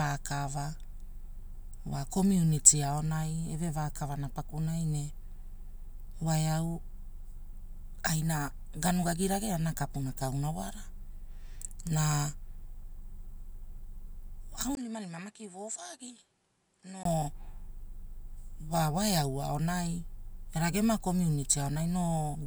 vevakava, wa komuniti aonai eve rakavana pakunai ne, wae au, aina ganugagi- rageana kapuna kaua wara, na. Aulimalima maki woo vagi, noo, wa eau aonai, era gema komuniti aonai noo